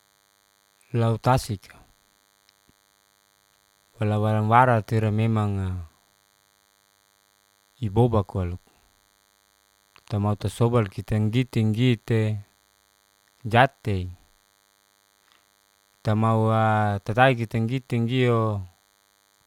lautasik. Wala-walam wara tei ira memang'a ibobak walo. Tamao tasobal kitang gitinggi'te jat'te. tamao'a tata giting-gitinggi'o